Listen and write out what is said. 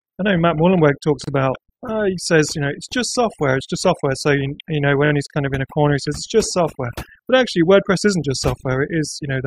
I know Matt Mullenweg talks about, uh, he says, you know, it's just software. It's just software. So, you, you know, when he's kind of in a corner, he says, it's just software. But actually, WordPress isn't just software. It is, you know, the